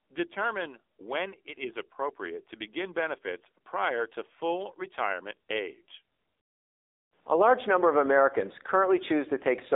Determine when it is appropriate to begin benefits prior to full retirement age. A large number of Americans currently choose to take Social